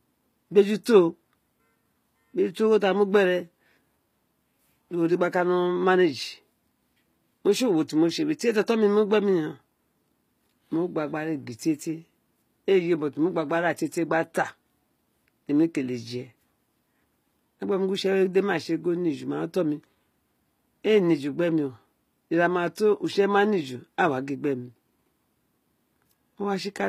bejuto bejito óghó a ng vi obá gbà ká owun re tst owo temr mo the we the ti oton mi mu abe mi ren mọ abs tre le fe o mọ gba gba ra egin tie tie êê fe ó mọ gba ra urum tiẹ tíẹ gbe taa tí mì a kele jè a gba gin utse we ni ju or eme ma tse mo ka gin ótón mi êê ni ju gbe mi ira ma tò utse we ma nr ju gbórn a wa gin gbem mọ wá tsikale